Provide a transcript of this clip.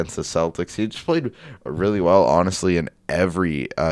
the Celtics. He just played really well, honestly, in every uh,